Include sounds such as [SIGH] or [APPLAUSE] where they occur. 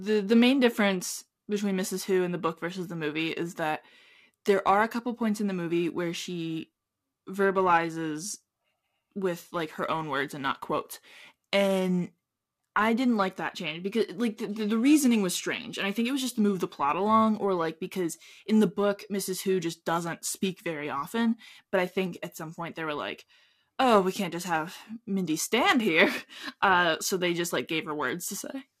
the the main difference between Mrs. Who in the book versus the movie is that there are a couple points in the movie where she verbalizes with like her own words and not quotes, and I didn't like that change because like the, the reasoning was strange, and I think it was just to move the plot along, or like because in the book Mrs. Who just doesn't speak very often, but I think at some point they were like oh, we can't just have Mindy stand here. [LAUGHS] Uh, so they just like gave her words to say.